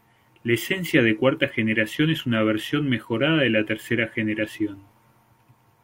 La esencia de cuarta generación es una versión mejorada de la tercera generación.